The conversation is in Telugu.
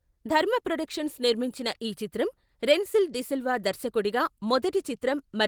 ధర్మ ప్రొడక్షన్స్ నిర్మించిన ఈ చిత్రం రెన్సిల్ డిసిల్వా దర్శకుడిగా మొదటి చిత్రం